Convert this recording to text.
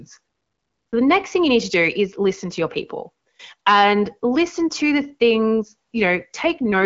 So the next thing you need to do is listen to your people and listen to the things, you know, take